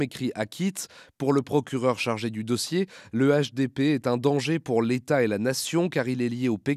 écrit Akit. Pour le procureur chargé du dossier, le HDP est un danger pour l'État et la nation car il est lié au